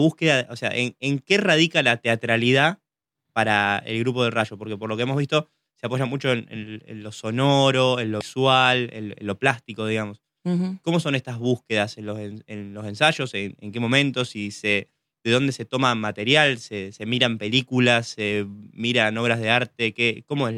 búsqueda? O sea, en qué radica la teatralidad para el grupo del Rayo, porque por lo que hemos visto se apoya mucho en, lo sonoro, en lo visual, en, lo plástico, digamos. ¿Cómo son estas búsquedas en los, ensayos? ¿En, qué momentos? ¿De dónde se toma material? ¿Se, miran películas? ¿Se miran obras de arte? ¿Cómo es